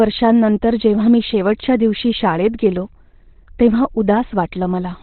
वर्षांनंतर जेव्हा मी शेवटच्या दिवशी शाळेत गेलो, तेव्हा उदास वाटलं मला.